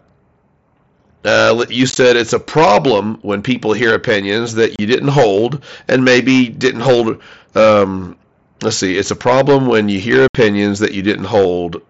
Uh, you said it's a problem when people hear opinions that you didn't hold and maybe didn't hold um, let's see, it's a problem when you hear opinions that you didn't hold